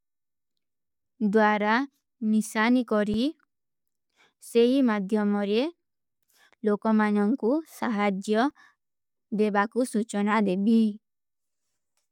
ଦିପରୀ ସହାଜ୍ଯା ମାଗୀବାଵାଂ।